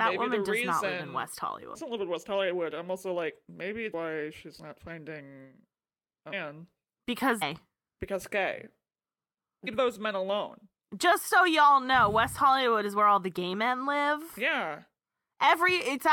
that woman does not live in West Hollywood. doesn't live in West Hollywood. I'm also like, maybe why she's not finding a man. Because gay. Because gay. Leave those men alone. Just so y'all know, West Hollywood is where all the gay men live. Yeah. Every it's